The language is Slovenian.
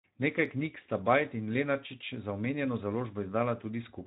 Nekaj knjig sta Bajd in Lenarčič za omenjeno založbo izdala tudi